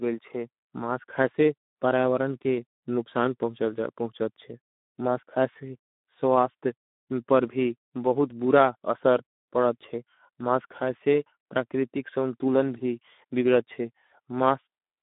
गयल छे मास खाय से पर्यावरन के नुक्सान पहुँच चे। मास खाय से स्वास्त पर भी बहुत बुरा असर पड़त छे मास। खाय से प्रकृतिक संतूलन भी विगड़त छे मास